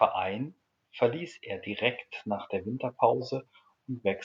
Verein verließ er direkt nach der Winterpause und